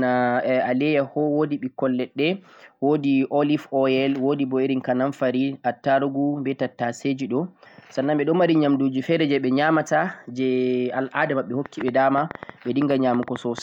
bana alayyaho, wo'di ɓikkon leɗɗe, wo'di olive oil, wo'di bo irin kanamfari, attarugu, be tattaseji ɗo, sanna ɓe ɗon mari nyamdu ji fe're je ɓe nyamata je al'ada maɓɓe hokki ɓe dama ɓe dinga nyamugo sosai,